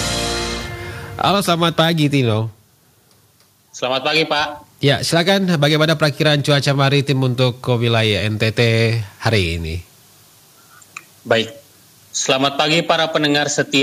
Halo, selamat pagi Tino. Selamat pagi Pak. Ya, silakan bagaimana perakiran cuaca maritim untuk wilayah NTT hari ini? Baik. Selamat pagi para pendengar setia